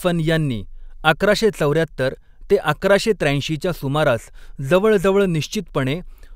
यांनी अकराशे चौऱ्यात्तर ते अकराशे त्र्याऐंशीच्या सुमारास जवळजवळ निश्चितपणे